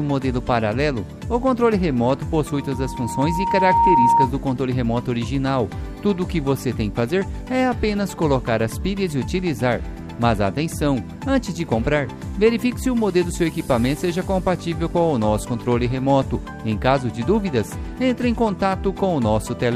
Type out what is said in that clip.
um modelo paralelo, o controle remoto possui todas as funções e características do controle remoto original. Tudo o que você tem que fazer é apenas colocar as pilhas e utilizar. Mas atenção, antes de comprar, verifique se o modelo do seu equipamento seja compatível com o nosso controle remoto. Em caso de dúvidas, entre em contato com o nosso